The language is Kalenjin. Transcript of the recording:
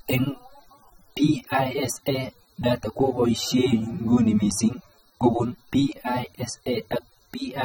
Eng PISA, data nekiboishe nyuni mising kobun PISA ak